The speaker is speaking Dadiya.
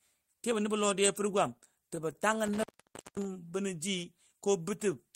Kebə nəbə Lodiyai PAr gwam təbə tangən bə nəjɨ bətəb